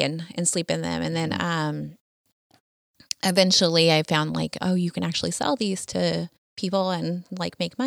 and, and sleep in them. And then, mm-hmm. um, eventually I found like, oh, you can actually sell these to people and like make